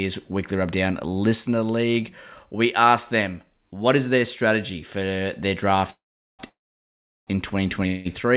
year's Weekly Rubdown Listener League. We asked them what is their strategy for their draft in 2023,